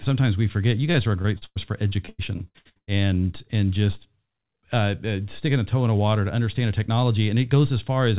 sometimes we forget you guys are a great source for education and and just uh, uh, sticking a toe in the water to understand a technology. And it goes as far as